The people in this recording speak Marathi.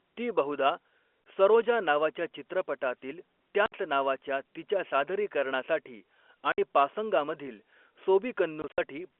ती बहुधा, सरोजा नावाच्या चित्रपटातील त्याच नावाच्या तिच्या सादरीकरणासाठी आणि पासंगामधील सोबीकन्नूसाठी